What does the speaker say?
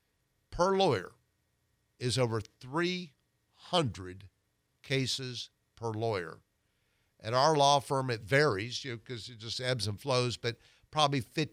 per lawyer is over 300 cases per lawyer. At our law firm, it varies, you know, because it just ebbs and flows, but probably 50